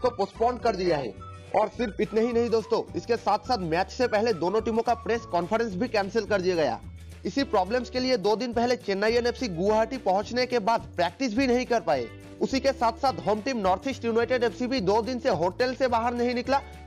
को पोस्टपोन कर दिया है और सिर्फ इतने ही नहीं दोस्तों इसके साथ साथ मैच से पहले दोनों टीमों का प्रेस कॉन्फ्रेंस भी कैंसिल कर दिया गया इसी प्रॉब्लम्स के लिए दो दिन पहले चेन्नई एनएफसी गुवाहाटी पहुंचने के बाद प्रैक्टिस भी नहीं कर पाए उसी के साथ साथ home team north east United FC भी दो दिन से होटल से बाहर नहीं निकला